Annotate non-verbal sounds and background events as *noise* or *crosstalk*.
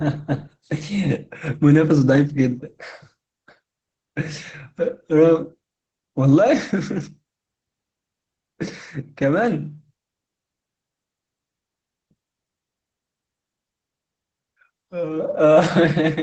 *laughs* منافس ضعيف جدا رو- والله *laughs* كمان آه، *laughs*